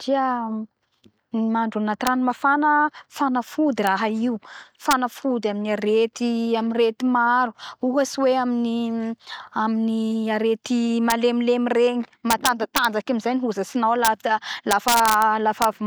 satria gny mandro agnaty rano mafana fanafody raha io fanafody amy arety arety maro ohatsy hoe aminy arety malemilemy regny; matanjatanjaky amizay ny hozatsy nao lafa lafa avy